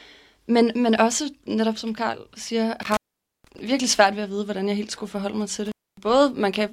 men, men også, netop som Karl siger, virkelig svært ved at vide, hvordan jeg helt skulle forholde mig til både, man kan,